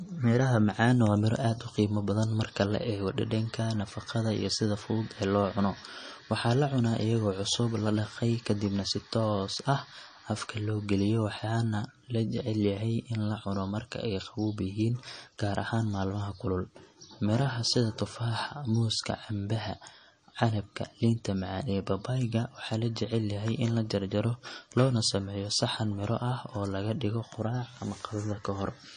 Midhaha macaan waa miro aad u qiimo badan marka la eego dhadhanka, nafaqada iyo sida fudud ee loo cuno. Waxaa la cunaa iyagoo cusub, la dhaqay kadibna si toos ah afka loo galiyo waxaana la jecel yahay in la cuno marka ay qabow yihiin gaar ahaan maalmaha kulul. Midho sida tufaaxa, muuska, cambeha, canabka, liinta macaan iyo babayga waxaa la jecel yahay in la jarjaro loona sameeyo saxan midho ah oo laga dhigo quraac ama qadada ka hor.